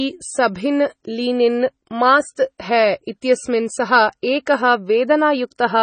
सभिन् लिनिन् मास्त् है इत्यस्मिन् सः, एकः वेदनायुक्तः